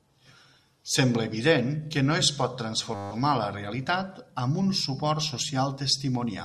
Sembla evident que no es pot transformar la realitat amb un suport social testimonial.